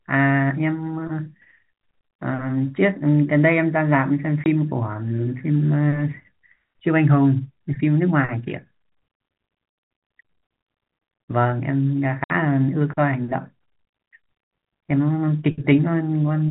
à em ờ, trước ừ, gần đây em ra rạp xem phim của ừ, phim ờ, siêu anh hùng phim nước ngoài chị ạ. Vâng, em khá là ưa coi hành động, em kịch tính hơn, hơn